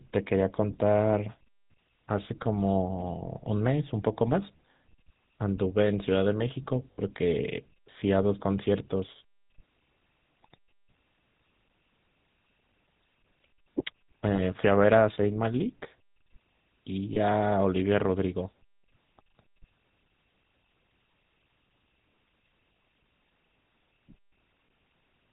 te quería contar, hace como un mes, un poco más, anduve en Ciudad de México porque fui a dos conciertos. Eh, fui a ver a Zayn Malik y a Olivia Rodrigo.